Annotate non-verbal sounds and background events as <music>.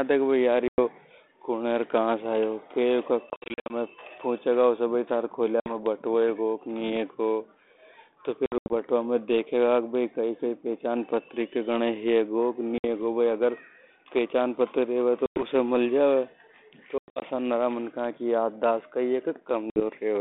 नि हे <noise> कई-कई पहचान पत्र हे के नि हे। पहचान पत्र रेवे तो मनक को पतों लगा सका। तो नरा मनक आसा का रेवे।